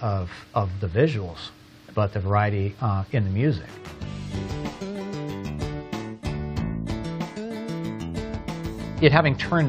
of of the visuals, but the variety uh, in the music. It having turned